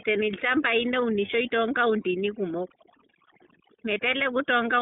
ilchamabai neunishoi too nkauntini kumok, meteleku too